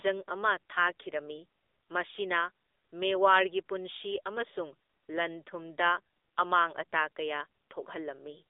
ꯑꯃ ꯊꯥꯈꯤꯔꯝꯃꯤ, ꯃꯁꯤꯅ ꯃꯦꯋꯥꯔꯒꯤ ꯄꯨꯟꯁꯤ ꯑꯃꯁꯨꯡ ꯂꯟ ꯊꯨꯝꯗ ꯑꯃꯥꯡ ꯑꯇꯥ ꯀꯌꯥ ꯊꯣꯛꯍꯜꯂꯝꯃꯤ꯫